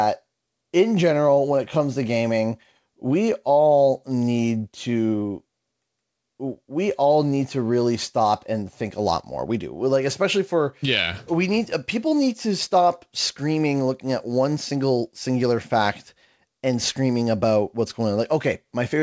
that in general, when it comes to gaming, we all need to we all need to really stop and think a lot more. We do. Like especially for Yeah. We need uh, people need to stop screaming looking at one single singular fact and screaming about what's going on. Like okay, my favorite